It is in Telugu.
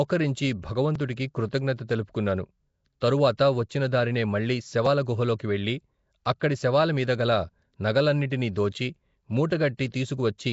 మోకరించి భగవంతుడికి కృతజ్ఞత తెలుపుకున్నాను, తరువాత వచ్చిన దారినే మళ్ళీ శవాల గుహలోకి వెళ్ళి అక్కడి శవాల మీద గల నగలన్నీటినీ దోచి, మూటగట్టి తీసుకువచ్చి